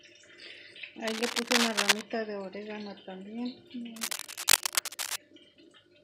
Ahí le puse una ramita de orégano también.